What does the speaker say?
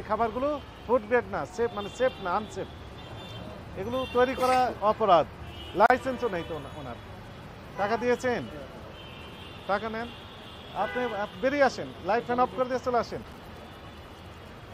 খাবারগুলো food grade না safe মানে সেফ না আনসেফ এগুলো তৈরি করা অপরাধ লাইসেন্সও নেই তো ওনার টাকা দিয়েছেন টাকা নেন আপনি বেরিয়ে আসেন লাইট ফ্যান অফ করে দিয়ে চলে আসেন